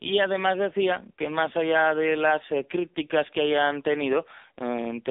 y además decía que más allá de las eh, críticas que hayan tenido entre